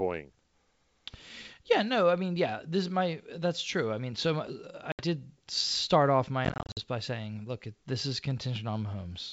Hoying. Yeah, no, I mean, yeah, this is my that's true. I mean, so my, I did start off my analysis by saying, look, this is contingent on Mahomes.